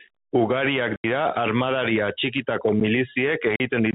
Ugariak dira armadari atxikitako miliziek egiten